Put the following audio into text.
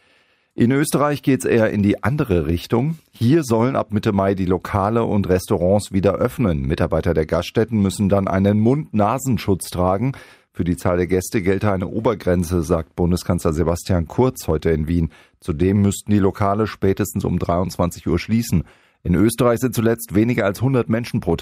In Österreich geht es eher in die andere Richtung. Hier sollen ab Mitte Mai die Lokale und Restaurants wieder öffnen. Mitarbeiter der Gaststätten müssen dann einen Mund-Nasenschutz tragen. Für die Zahl der Gäste gelte eine Obergrenze, sagt Bundeskanzler Sebastian Kurz heute in Wien. Zudem müssten die Lokale spätestens um 23 Uhr schließen. In Österreich sind zuletzt weniger als 100 Menschen pro